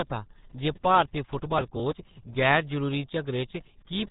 पता जे भारती फुटबाल कोच गैर-जरूरी झगड़े च की